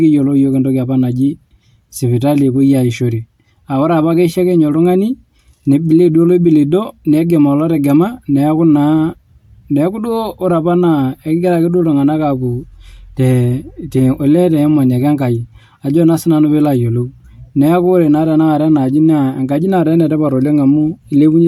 nimikiyiolo entoki apa naaji sipitali epuoi ayishore ore apa keyisho ake oltung'ani nibleed akeeduo oloibulidoo negem olotegema neeku ore duo apa naa ekigira duo apa iltung'ana apuo tee amani ake enkai neeku ore naa taata enaaji naa enkaji nataa enetipat amu elepunye